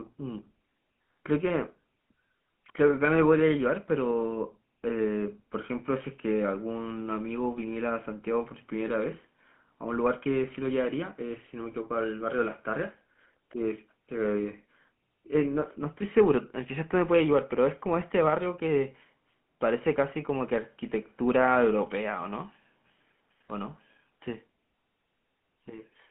mm, creo que Creo que acá me podría ayudar, pero eh, por ejemplo, si es que algún amigo viniera a Santiago por primera vez, a un lugar que sí lo llevaría, es, si no me equivoco, al barrio de Las Tarrias, que es que eh, no, no estoy seguro, eh, quizás tú me puedes ayudar, pero es como este barrio que parece casi como que arquitectura europea, ¿o no? ¿O no? Sí, sí, s-